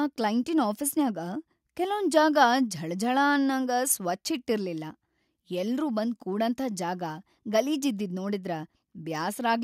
ಆ ಕ್ಲೈಂಟಿನ್‌ ಆಫೀಸ್‌ನ್ಯಾಗ ಕೆಲೊಂದ್‌ ಜಾಗ ಝಳಾಝಳಾ ಅನ್ನಂಗ ಸ್ವಚ್ಛ್‌ ಇಟ್ಟಿರ್ಲಿಲ್ಲಾ, ಎಲ್ರೂ ಬಂದ್‌ ಕೂಡಂಥಾ ಜಾಗ‌ ಗಲೀಜಿದ್ದಿದ್ ನೋಡಿದ್ರ ಬ್ಯಾಸರಾಗ್ಲಿಕತ್ತಿತ್ತು.